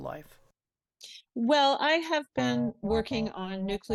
life. Well, I have been working on nuclear